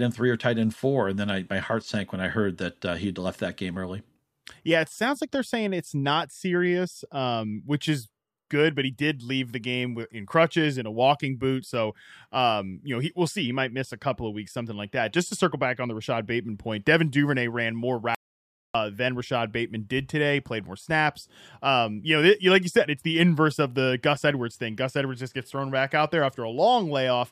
end three or tight end four, and then I, my heart sank when I heard that uh, he had left that game early. Yeah, it sounds like they're saying it's not serious, um, which is good, but he did leave the game in crutches in a walking boot. So, um, you know, he, we'll see. He might miss a couple of weeks, something like that. Just to circle back on the Rashad Bateman point, Devin Duvernay ran more routes uh, than Rashad Bateman did today. Played more snaps. Um, you know, th- like you said, it's the inverse of the Gus Edwards thing. Gus Edwards just gets thrown back out there after a long layoff.